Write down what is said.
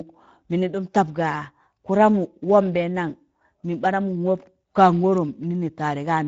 mịnị ɗụm tap ga kụdamụ wọb nbẹndam mịn baaramụ wọb kan gọrọm mịnị nẹẹ tare ga